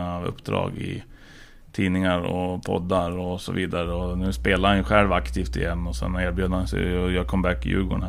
uppdrag i tidningar och poddar och så vidare. Och nu spelar han ju själv aktivt igen och sen erbjöd han sig att göra comeback i Djurgården här,